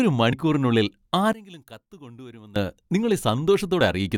ഒരു മണിക്കൂറിനുള്ളിൽ ആരെങ്കിലും കത്ത് കൊണ്ടുവരുമെന്ന് നിങ്ങളെ സന്തോഷത്തോടെ അറിയിക്കുന്നു.